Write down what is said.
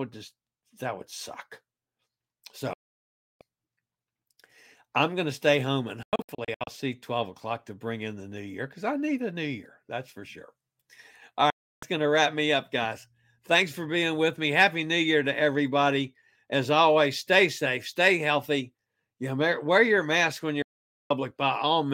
would just that would suck. So I'm going to stay home and hopefully I'll see 12 o'clock to bring in the new year because I need a new year. That's for sure. All going to wrap me up, guys. Thanks for being with me. Happy New Year to everybody. As always, stay safe, stay healthy. You wear your mask when you're public. By all